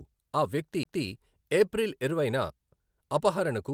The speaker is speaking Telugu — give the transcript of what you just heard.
ఆ వ్యక్తి ఏప్రిల్ ఇరవైన అపహరణకు